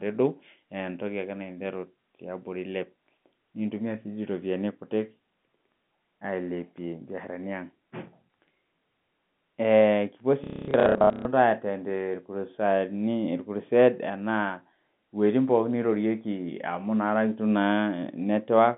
edou, naa entoki ake naiteru te abori eiliep, nintumia sii iropiyiani kutitik ailepie mbiasharani aang'. Eee, sii kipuo sii kira ilbarnot aiteend lkurusani, ikuruseed anaa wejitin pookin neirorieki amu inakai itum naa network